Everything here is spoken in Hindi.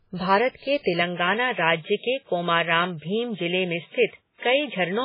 भारत के तेलंगाना राज्य के कोमाराम भीम जिले में स्थित कई झरनों